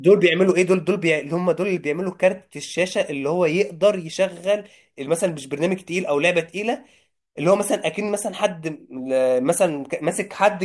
دول بيعملوا ايه دول دول بي... اللي هم دول اللي بيعملوا كارت الشاشه اللي هو يقدر يشغل ال- مثلا مش برنامج تقيل او لعبه تقيله اللي هو مثلا اكن مثلا حد م- مثلا ك- ماسك حد